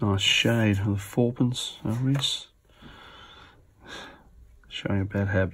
nice shade of the fourpence, I guess showing about how